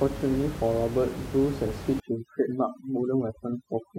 fortunately for Robert Bruce had switched his trademark weapon for